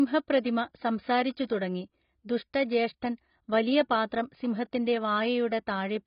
സിംഹപ്രതിമ സംസാരിച്ചു തുടങ്ങി ദുഷ്ടജ്യേഷ്ഠൻ വലിയ പാത്രം സിംഹത്തിൻറെ വായയുടെ താഴെ